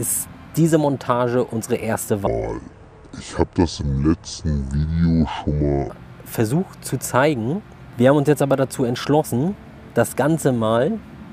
ist diese Montage unsere erste Wahl. Ich habe das im letzten Video schon mal versucht zu zeigen. Wir haben uns jetzt aber dazu entschlossen, das Ganze mal